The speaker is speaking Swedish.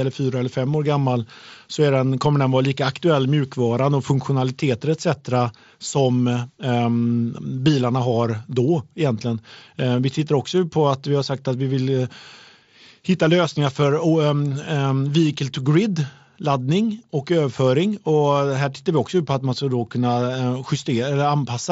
eller fyra eller fem år gammal så är den, kommer den vara lika aktuell mjukvaran och funktionaliteter etc. som ehm, bilarna har då egentligen. Ehm, vi tittar också på att vi har sagt att vi vill eh, hitta lösningar för um, um, vehicle to grid laddning och överföring. Och här tittar vi också på att man ska då kunna eh, justera eller anpassa